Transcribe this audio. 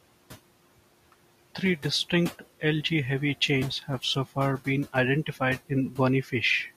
Three distinct Ig heavy chains have so far been identified in bony fish.